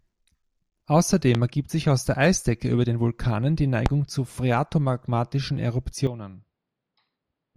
Außerdem ergibt sich aus der Eisdecke über den Vulkanen die Neigung zu phreatomagmatischen Eruptionen.